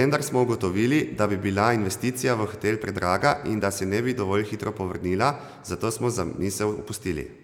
Vendar smo ugotovili, da bi bila investicija v hotel predraga in da se ne bi dovolj hitro povrnila, zato smo zamisel opustili.